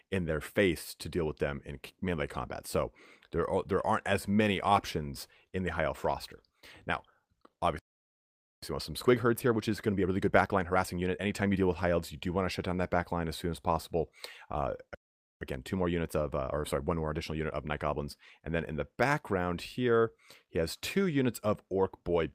their face to deal with them in melee combat so there are, there aren't as many options in the high elf roster now Obviously, we want some squig herds here, which is going to be a really good backline harassing unit. Anytime you deal with high elves, you do want to shut down that backline as soon as possible. Uh, again, two more units of, uh, or sorry, one more additional unit of night goblins. And then in the background here, he has two units of orc boy